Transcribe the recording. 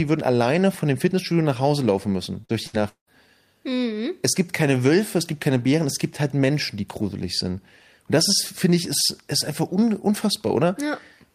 die würden alleine von dem Fitnessstudio nach Hause laufen müssen, durch die Nacht. Mhm. Es gibt keine Wölfe, es gibt keine Bären, es gibt halt Menschen, die gruselig sind. Und das ist, finde ich, ist, ist einfach un unfassbar, oder? Ja